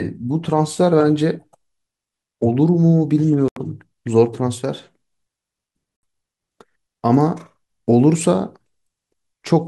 bu transfer bence olur mu bilmiyorum. Zor transfer. Ama olursa çok